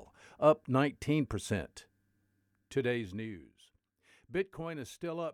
up 19%. Today's news Bitcoin is still up